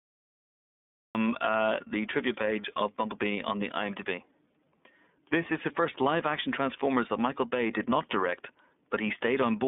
trivia from uh, the trivia page of Bumblebee on the IMDb. This is the first live action Transformers that Michael Bay did not direct, but he stayed on